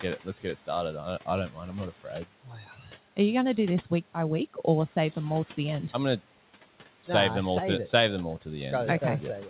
get it. Let's get it started. I don't, I don't mind. I'm not afraid. Wow. Are you going to do this week by week or save them all to the end? I'm going to Save nah, them all. Save to, save them all to the end. Go, okay. Go save it.